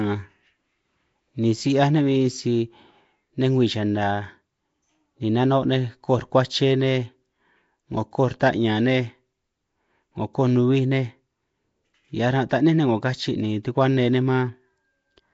ka'an, ni si 'hiaj ne' bin sisi nej ngwi chana ni nano' nej koj rkuache nej, 'ngo rtan'ñan nej 'ngo koj nuhuij nej, hiaj ran taní ne' 'ngo kachi ni tukuane nej man,